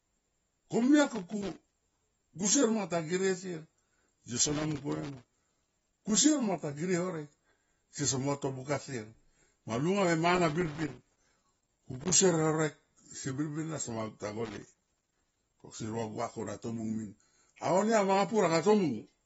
komia ku, ku kusier manga ta gire sier yo sona mung komia ma kusier manga ta gire horek se somo to buka sier malunga me mana birbir ku kusier horek se birbir ena ta gole ko kusier ro gua kona tomung min onia manga pur tomung